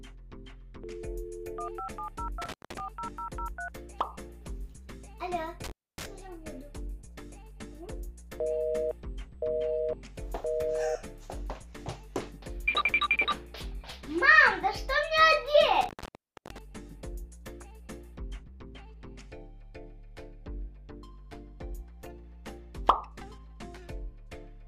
Алло.